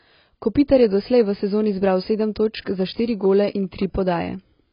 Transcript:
Kopitar je doslej v sezoni zbral sedem točk za štiri gole in tri podaje.